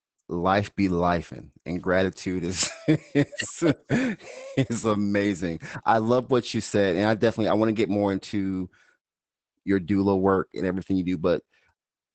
life be life and gratitude is, is is amazing i love what you said and i definitely i want to get more into your doula work and everything you do but